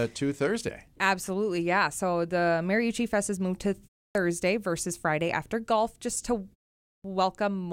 to Thursday. Absolutely, yeah. So the Mariucci Fest has moved to Thursday versus Friday after golf, just to welcome